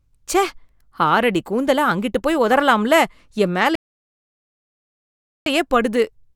ச்சே, ஆறடி கூந்தல அங்கிட்டுப் போய் உதறலாமல்ல, என் மேலயே படுது.